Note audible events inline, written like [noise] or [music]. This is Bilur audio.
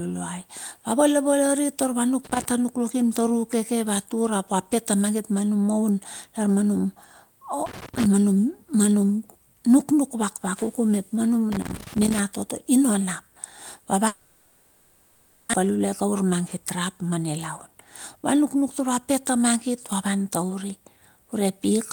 luluai. Va vala valari taur va nuk pa ta pit mangit ma num oun lar ma num o ma [hesitation] num ma num nuknuk vakuku mep ma num minatoto, i nonap. Va wan a luluai ka a urmagit rap ma nilaun. Va nuknuk taur va pit ta mangit va van taur i. Urep i